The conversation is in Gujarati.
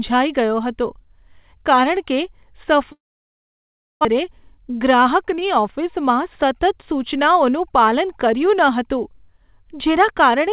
મૂંઝાઈ ગયો હતો કારણ કે સફાઈ ગ્રાહકની ઓફિસમાં સતત સૂચનાઓનું પાલન કર્યું ન હતું જેના કારણે